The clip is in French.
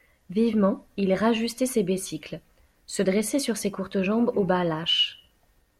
Vivement il rajustait ses besicles, se dressait sur ses courtes jambes aux bas lâches.